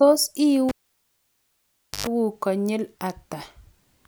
tos iuni konyil ata?